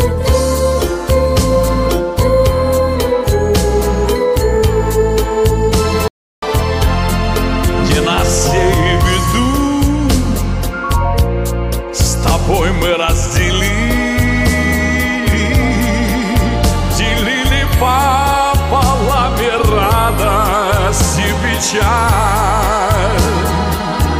печаль